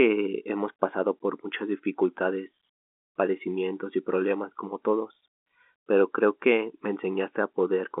que hemos pasado por muchas dificultades, padecimientos y problemas como todos, pero creo que me enseñaste a poder con